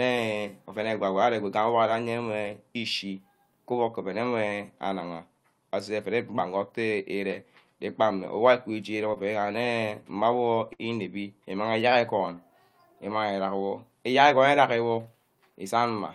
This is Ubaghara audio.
nne yene ntack eqwa aye meh ishi, kubock ouen enwe anagha aseh ke ojen oh gbageh itoh irear, je kpagan ameh iganne arije irem mmeh awor ke odum ouen ewe agam, enwe agam ne isimi rener wor, ikpamge onor inep-inep, iteh wor inebbi ishineh kake orong akumah ke agad iyeah. iyene akuba, egad enwe igaha nne egwon ishi gee izome